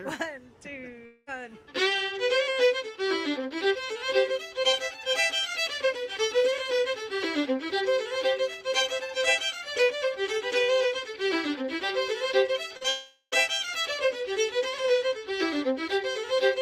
One, two, one.